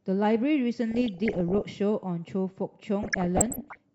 the library recently did a roadshow on Choe Fook Cheong Alan